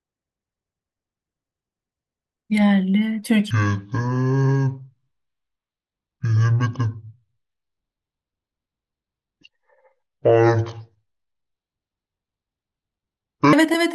Yerli Türkiye'de bilemedim. Artık evet evet